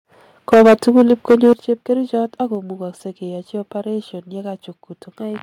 Kopa tugul ipkonyor chepkerichot ako mugagse keyachi opareshon yekachukutung'aikwak